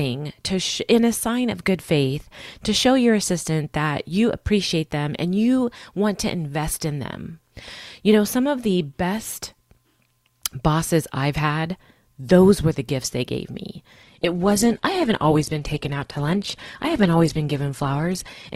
to sh- in a sign of good faith to show your assistant that you appreciate them and you want to invest in them. You know, some of the best bosses I've had, those were the gifts they gave me. It wasn't, I haven't always been taken out to lunch. I haven't always been given flowers.